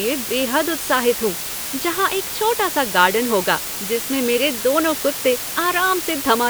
लिए बेहद उत्साहित हूँ, जहां एक छोटा सा गार्डन होगा जिसमें मेरे दोनों कुत्ते आराम से धमा